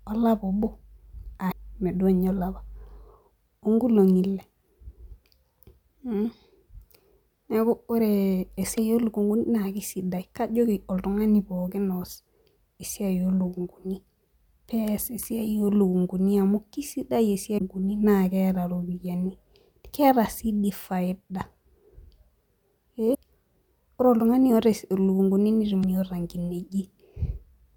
olapa obo aeime duo ninye olapa nkulongi ile. neeku ore esiai oolukunkuni na kisidai, kajoki oltungani pookin oos esiiai oolukunkuni pees esiai amu kisidai esiai oolukunkuni na keta iropiyiani keeta sii dii faida.ee ore oltungani oota lukunkuni netiiu oltungani oota nkineji.